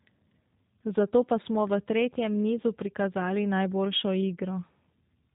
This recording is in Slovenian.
Zato pa smo v tretjem nizu prikazali najboljšo igro.